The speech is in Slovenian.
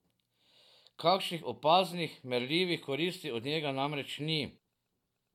Kakšnih opaznih, merljivih koristi od njega namreč ni.